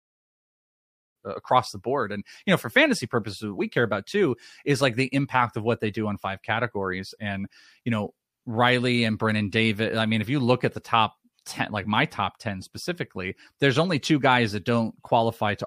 torkelson uh, over uh, across the board and you know for fantasy purposes what we care about too is like the impact of what they do on five categories and you know Riley and Brennen David. I mean, if you look at the top 10 like my top 10 specifically there's only two guys that don't qualify to